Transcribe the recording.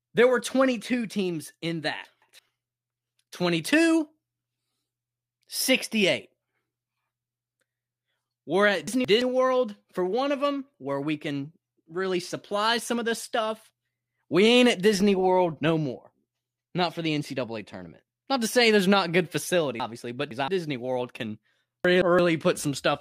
There were 22 teams in that. 22, 68. We're at Disney World for one of them where we can really supply some of this stuff. We ain't at Disney World no more. Not for the NCAA tournament. Not to say there's not good facilities, obviously, but Disney World can – really put some stuff